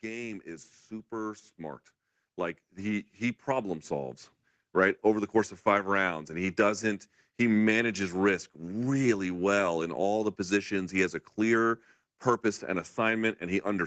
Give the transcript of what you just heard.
game is super smart. Like he he problem solves right over the course of five rounds, and he doesn't. He manages risk really well in all the positions. He has a clear purpose and assignment, and he